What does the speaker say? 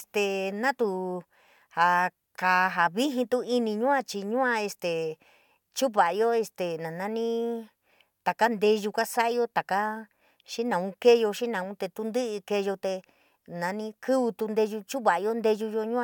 Este naatu jaa. ja. ja viijitu ini yua chii yua este chu´unva´ayo este nani kaka nteyu kaa sa´ayo taka xii naun keyo xii naun te tuu ntí´i keyo te nani kíví too nteyu chu´unva´ayo teyuyo yua